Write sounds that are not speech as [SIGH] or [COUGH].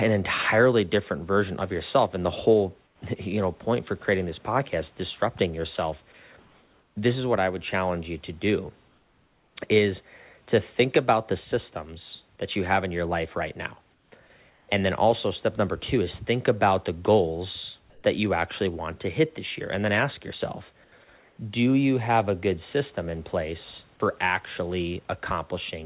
an entirely different version of yourself. And the whole, [LAUGHS] you know, point for creating this podcast, disrupting yourself. This is what I would challenge you to do is to think about the systems that you have in your life right now. And then also, step number two is think about the goals that you actually want to hit this year. And then ask yourself do you have a good system in place for actually accomplishing